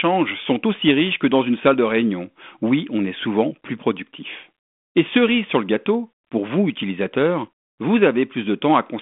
échanges sont aussi riches que dans une salle de réunion. Oui, on est souvent plus productif. Et cerise sur le gâteau, pour vous utilisateurs, vous avez plus de temps à